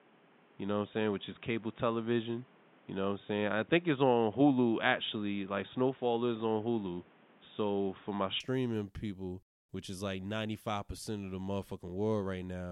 you know what I'm saying? Which is cable television. You know what I'm saying? I think it's on Hulu, actually. Like, Snowfall is on Hulu. So, for my streaming people, which is like 95% of the motherfucking world right now,